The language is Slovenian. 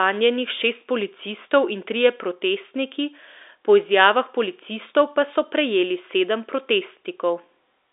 ranjenih šest policistov in trije protestniki, po izjavah policistov pa so prijeli sedem protestnikov.